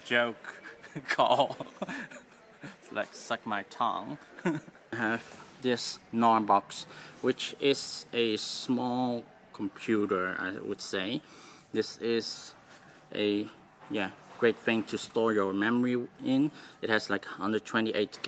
joke call. it's like suck my tongue. I have this Gnarbox, which is a small computer, I would say. This is a yeah great thing to store your memory in. It has like 128